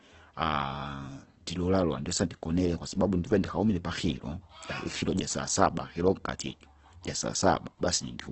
ndilolalwa ndisa ndikonele kwasabau ndive ndikaumile pakilo jajikiloja sasaba kilokatijo jasasaba basi